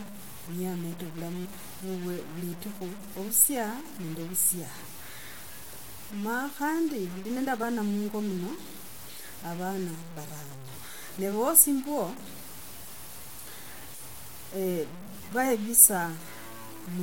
niyameta ovulamu vuvwe vulitukhu vusya nende vusya. M a khandi ndi na vana mungo muno, avana varano, ne vosi mbwo eeh vayevisa mu